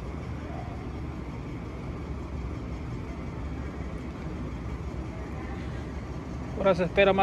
Ahora se espera más